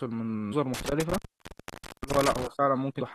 من نظر فعلا ممكن